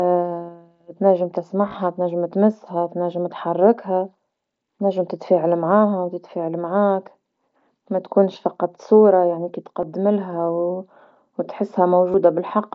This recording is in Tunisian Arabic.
تنجم تسمعها تنجم تمسها تنجم تحركها تنجم تتفاعل معاها ويتفاعل معاك متكونش فقط صورة يعني كي تقدملها وتحسها موجودة بالحق